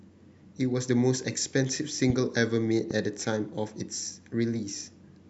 it was the most expensive single ever made at the time of its release